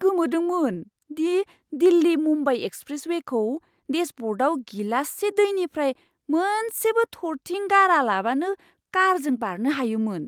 गोमोदोंमोन दि दिल्ली मुंबाई एक्सप्रेसवेखौ डेशब'र्डआव गिलाससे दैनिफ्राय मोनसेबो थरथिं गारालाबानो कारजों बारनो हायोमोन!